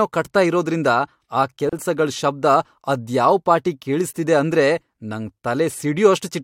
ಕಟ್ತಾ ಇರೋದ್ರಿಂದ ಆ ಕೆಲ್ಸಗಳ್ ಶಬ್ದ ಅದ್ಯಾವ್ ಪಾಟಿ ಕೇಳಿಸ್ತಿದೆ ಅಂದ್ರೆ ನಂಗ್ ತಲೆ ಸಿಡ್ಯೋಷ್ಟ್